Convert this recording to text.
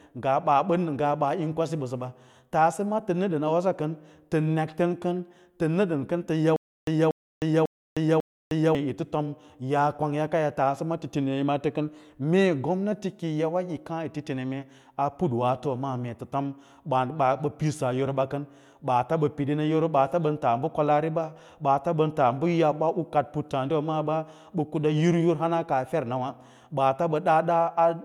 ngaa baa bə nəd nga ba yín kwasi ɓəsə ɓa, tase ma tə nəɗəna osa kən tə nektəm kən tə nədən kən tə yawam mee yi tə tom ya kwangya kaya, tase ma tə ti nemen bata kən, mee gomnati kiyi yawa yi kaã yi tə tom ban bə pidsa yoro ba kən, ɓaata ɓə pidin a yoro ɓaata ɓən taa bə kwəaari ɓam ɓaata ɓən taa bə yabba bəm kaɗ puttǎǎdiwa maaɓa ɓa kida yar yur hana ka a fer nawa ɓaata ɓa dada a